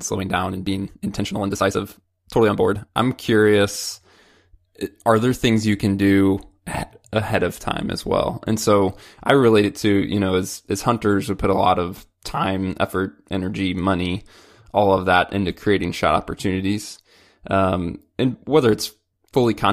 slowing down and being intentional and decisive. Totally on board. I'm curious. Are there things you can do ahead of time as well? And so I relate it to you know as as hunters we put a lot of time, effort, energy, money, all of that into creating shot opportunities. Um, and whether it's fully